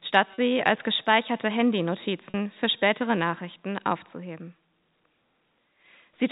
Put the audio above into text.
statt sie als gespeicherte Handynotizen für spätere Nachrichten aufzuheben. Sie